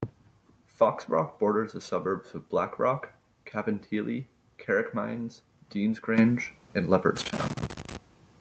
Foxrock borders the suburbs of Blackrock, Cabinteely, Carrickmines, Deansgrange and Leopardstown.